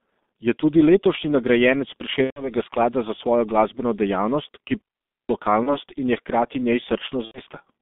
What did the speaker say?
Je tudi letošnji nagrajenec Prešernovega sklada za svojo glasbeno dejavnost, ki lokalnost in je hkrati njej srčno zvesta.